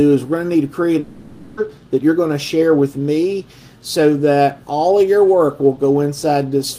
is we're going to need to create that you're going to share with me so that all of your work will go inside this